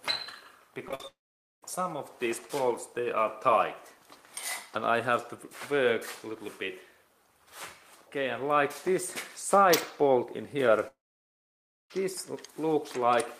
because some of these bolts, they are tight. And I have to work a little bit. Okay, and like this side bolt in here, this looks like